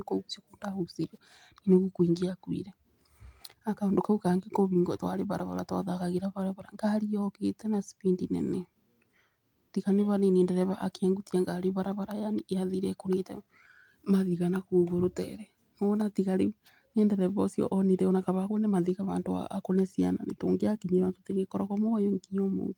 kũgucio ndagucirio nĩ gũkua ingĩakuire. Na kaũndũ kau kangĩ kwĩ bingo twarĩ barabara twathakagĩra barabara ngari yokĩte na speed nene. Tiga nĩ banini ndereba akĩebuia ngari barabara yani yathire ĩkũthĩte mabiga nakũu ũguo rũtere, nĩ wona tiga rĩu nĩ ndereba ũcio onire ona kaba abũre mabiga bandũ akore ciana tũngĩakinyirwo ona tũtingĩkoragwo muoyo nginya ũmũthĩ.